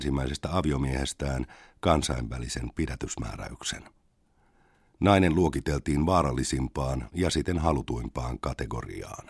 ensimmäisestä aviomiehestään kansainvälisen pidätysmääräyksen. Nainen luokiteltiin vaarallisimpaan ja siten halutuimpaan kategoriaan.